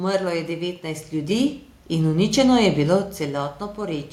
Umrlo je devetnajst ljudi in uničeno je bilo celotno porečje.